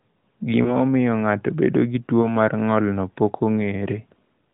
Gima omiyo ng’ato bedo gi tuo mar ng’olno pok ong’ere.